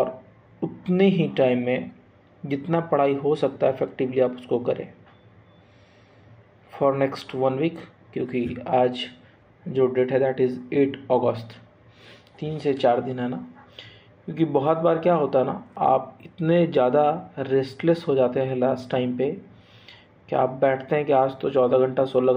उतने ही टाइम में जितना पढ़ाई हो सकता है इफेक्टिवली आप उसको करें फॉर नेक्स्ट वन वीक क्योंकि आज जो डेट है दैट इज़ एट अगस्त तीन से चार दिन है ना क्योंकि बहुत बार क्या होता है ना आप इतने ज़्यादा रेस्टलेस हो जाते हैं लास्ट टाइम पे कि आप बैठते हैं कि आज तो चौदह घंटा सोलह